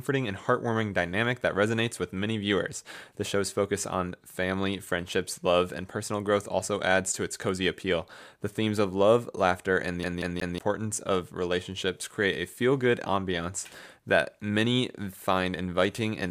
comforting and heartwarming dynamic that resonates with many viewers. The show's focus on family, friendships, love, and personal growth also adds to its cozy appeal. The themes of love, laughter, and the importance of relationships create a feel good ambiance that many find inviting and